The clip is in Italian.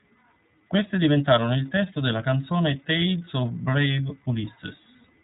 Queste diventarono il testo della canzone "Tales of Brave Ulysses".